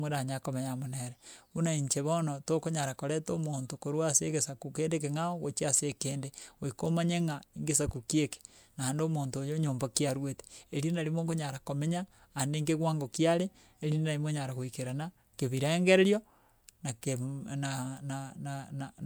moranyare komenya amo nere. Buna inche bono tokonyara koreta omonto korwa ase egesaku kende ekeng'ao gochia ase ekende, goika omanye ng'a gesaku ki eke naende omonto oyo nyomba ki arwete erio nari mokonyara komenya, ande kewango ki are erinde nari mwanyara goikerana kebirengererio na kebum na na na na